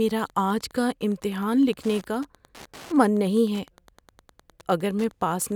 میرا آج کا امتحان لکھنے کا من نہیں ہے۔ اگر میں پاس